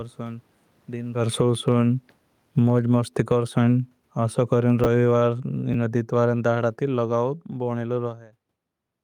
कर सुन। दिन भर सो सुन मोस्ती कर सुन असा करिन रवी विवार दित्वार। अंदाड़ा ती लगाओ बोने लो रहे।